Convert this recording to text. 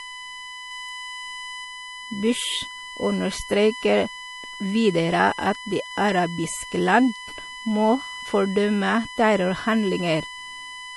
Bush understreker videre at de arabiske land må fordømme terrorhandlinger.